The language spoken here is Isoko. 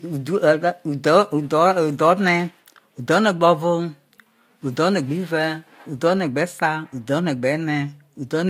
udho e udhore udho ene udhone abovo udhone gbo ive udho ne gbe ne udhone